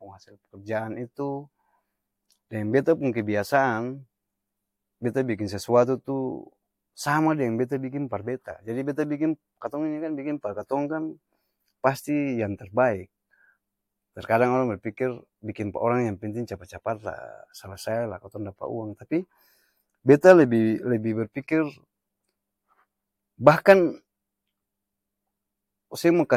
pung hasil pekerjaan itu, deng beta pung kebiasaan, beta biking sesuatu tu, sama deng beta biking par beta jadi beta biking, katong ini kan par katong kan pasti yang terbaik, terkadang orang berpikir biking par orang yang penting capat-capat laa selesai laa katong dapa uang tapi, beta lebi lebi-berpikir bahkan, ose mo